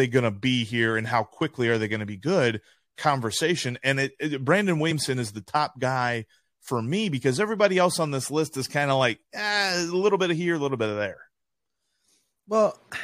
going to be here and how quickly are they going to be good conversation. And it, it, Brandon Williamson is the top guy for me because everybody else on this list is kind of like eh, a little bit of here, a little bit of there. Well,